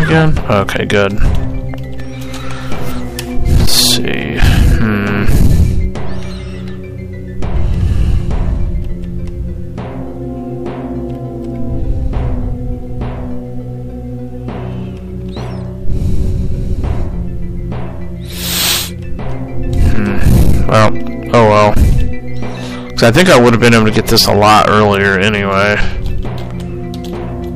again? Okay, good. Let's see. I think I would have been able to get this a lot earlier anyway.